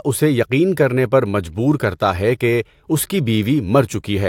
اسے یقین کرنے پر مجبور کرتا ہے کہ اس کی بیوی مر چکی ہے۔